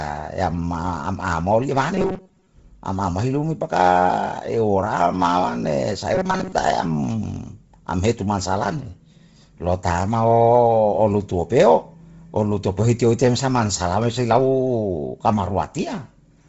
yamma am a amoli lai ama amahilu mo paka euwura ma ne sayor mane ta yam amhetu mansalamu, lota amao uu lutu upuo? Um lutu upuo hike utim saman salame he si lau kamar watiya?